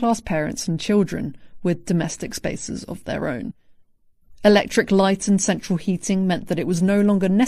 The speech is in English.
class parents and children with domestic spaces of their own. Electric light and central heating meant that it was no longer